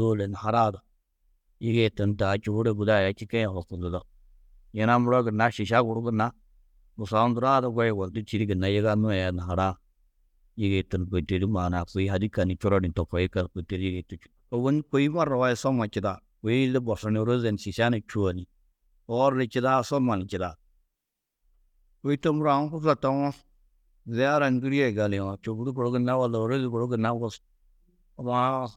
dôulo naharaa du yigiitu ni taa čôhure guda aya čîkã yê hokundudo. Yina muro gunna šiša guru gunna busau ndurã du ŋgo yugondú čîidi gunna yigannu aya nahara-ã yigiitu ni kôi to di maana-ã kôi hadîka ni čuro ni to koo yikallu kôi to di yigiitu Ôwonni kôi marra waid soma čidaa, kôi illi borsu ni ôroze ni šiša ni čûo ni. Oor ni čidaa, somma ni čidaa. Kôi to muro, aũ hursa tawo, ziyara ŋgirîe gali uũ. Čôhuri guru gunna walla ôrozi guru gunna.